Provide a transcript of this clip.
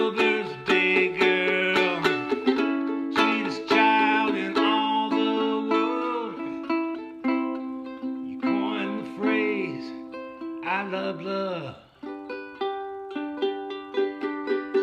love love.